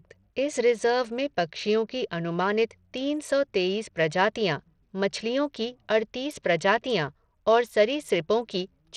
इस रिज़र्व में पक्षियों की अनुमानित तीन सौ तेईस प्रजातियाँ, मछलियों की अड़तीस प्रजातियाँ और सरीसृपों की